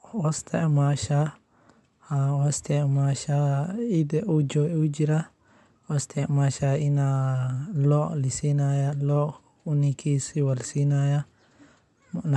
isticmasha. haa wan isticmaala idho uji laugisticmali kara xita xayawanada sida okale lasiiya